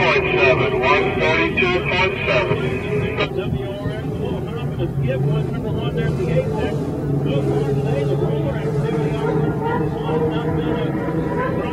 WRX will hop and skip once number one there at the apex. Go forward.